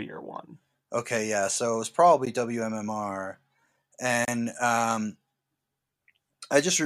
one. Okay, yeah. So it was probably WMMR, and um, I just